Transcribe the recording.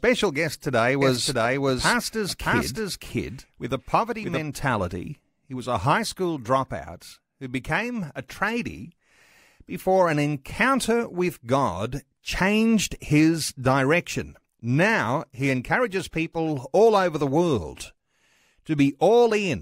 special guest today was a pastor's kid with a poverty mentality. He was a high school dropout who became a tradie before an encounter with God changed his direction. Now he encourages people all over the world to be all in